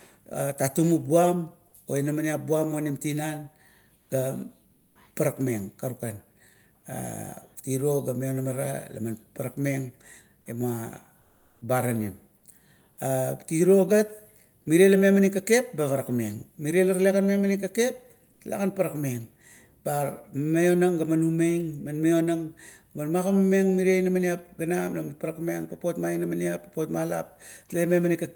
A tatimup buam, o inamaniap buam onim tinan ba parakmeng karukan. Ea, tiro ga maionamara laman parakmeng na baranim. A tiro gat mire la memaning kekep ba parakmeng, mire la talegan memani kekep talaga parakmeng. Ba man maiong gaman umeng, man maionang ba magimameng mire inamaniap ganam laman parakmeng. Papot ma inamaniap la talegan memaning